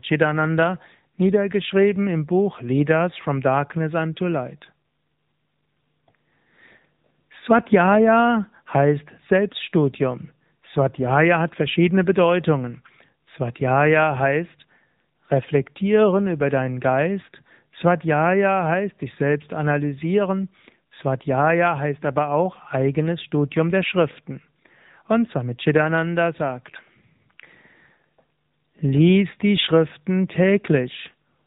Chidananda, niedergeschrieben im Buch Leaders from Darkness unto Light. Swadhyaya heißt Selbststudium. Swadhyaya hat verschiedene Bedeutungen. Swadhyaya heißt reflektieren über deinen Geist. Swadhyaya heißt dich selbst analysieren. Swadhyaya heißt aber auch eigenes Studium der Schriften. Und Swami Chidananda sagt, lies die Schriften täglich,